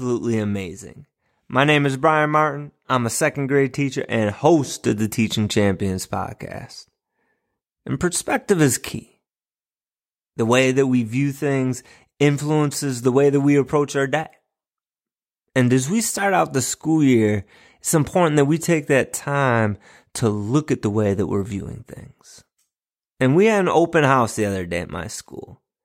amazing. My name is Brian Martin. I'm a second grade teacher and host of the Teaching Champions podcast. And perspective is key. The way that we view things influences the way that we approach our day. And as we start out the school year, it's important that we take that time to look at the way that we're viewing things. And we had an open house the other day at my school.